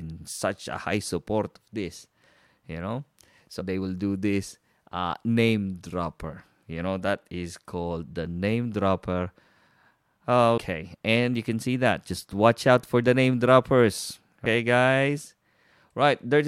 in such a high support of this you know so they will do this uh, name dropper. You know, that is called the name dropper. Okay, and you can see that. Just watch out for the name droppers. Okay, guys. Right, dirty